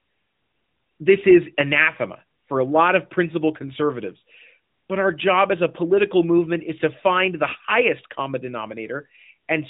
This is anathema for a lot of principal conservatives. But our job as a political movement is to find the highest common denominator and